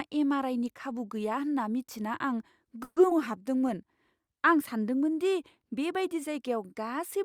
MR. आइ.नि खाबु गैया होन्ना मिन्थिना आं गोमोहाबदोंमोन। आं सानदोंमोनदि बे बायदि जायगायाव गासैबो